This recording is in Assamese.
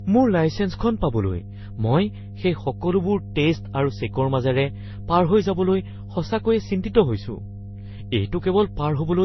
মোৰ লাইছেঞ্চখন পাবলৈ মই সেই সকলোবোৰ টেষ্ট আৰু চে'কৰ মাজেৰে পাৰ হৈ যাবলৈ সঁচাকৈয়ে চিন্তিত হৈছো। এইটো কেৱল পাৰ হ'বলৈ